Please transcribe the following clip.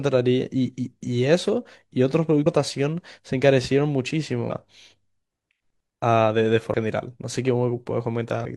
entraría, y, y, y eso y otros productos exportación se encarecieron muchísimo, ¿verdad? Ah, de, de forma general. No sé qué me puedes comentar respecto.